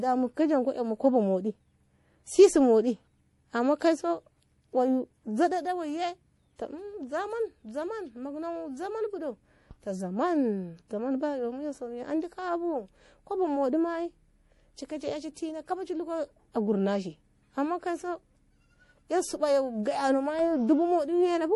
ka mu kejanko ƙa mu kobo mohdi sisi mohdi amma kaiso oyu ziɗiɗi woi ye ta daman zaman zaman mokno zaman bu ɗo ta zam zaman bu yomu yo som ka. a kobo mohdi ko keja ƙka tina kaba na kaba shi luka a gurnafi amma kaiso ei suba yo gaƙa no ma dubu mohdi in wena bu